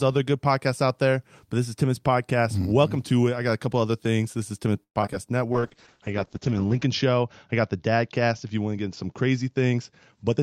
on. other good podcasts out there, but this is Timmy's Podcast. Mm-hmm. Welcome to it. I got a couple other things. This is Timmy's Podcast Network. I got the Tim and Lincoln Show. I got the Dadcast if you want to get some crazy things, but